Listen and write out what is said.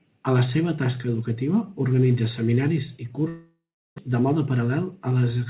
A la seva tasca educativa organitza seminaris i de mode paral·lel a les